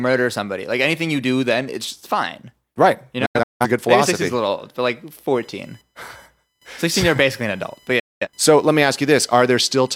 murder somebody, like anything you do, then it's fine. Right. You know, that, that's a good philosophy. Sixteen is a little old, but like fourteen. Sixteen, you're basically an adult. But So let me ask you this: Are there still